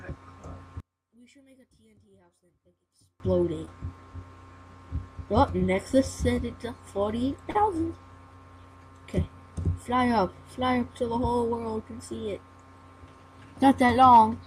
We should make a TNT house then, like explode it. Well, next let's set it to 48,000. Okay, fly up, fly up till the whole world can see it. Not that long.